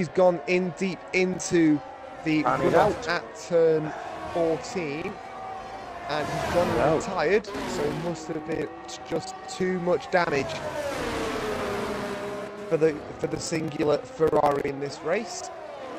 gone in deep into the route at turn 14 and he's gone no. tired, so he must have been just too much damage for the for the singular Ferrari in this race.